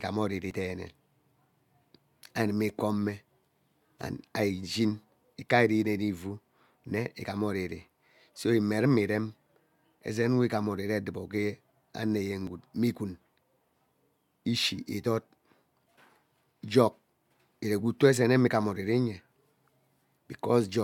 comee and ari ishii ikari irirene ivwu nne igham aa oriri so ume ruma ruma iren ezen we igham orivi ghee anoyen gwood mee igwin, ishii idod jog ire gee utuu ezeme igham oriri nyee because jong